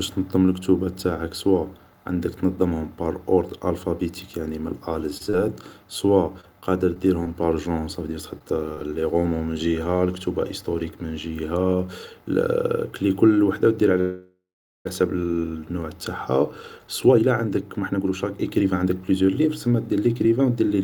باش تنضم لكتوبا تاعك صوا عندك تنضمهم بار اوردر الفابيتيك يعني من ا ل زاد صوا قادر ديرهم بار جونر ، صافودير تحط لي غومون من جيها ، كتوبا هيستوريك من جيها ، كلي كل وحدا دير على حساب النوع تاعها ، صوا ادا عندك كيما حنا نقولو شاك اكريفان عندك بليزيور ليفر ، سما دير ليكريفان و دير لي